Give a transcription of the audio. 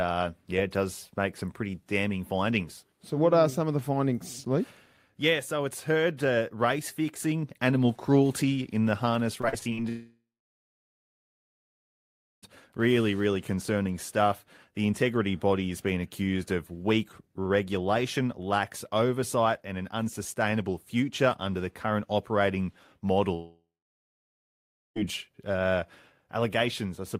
uh, yeah, it does make some pretty damning findings. So, what are some of the findings, Lee? Yeah, so it's heard uh, race fixing, animal cruelty in the harness racing industry. Really, really concerning stuff. The integrity body has been accused of weak regulation, lax oversight, and an unsustainable future under the current operating model. huge uh, allegations, I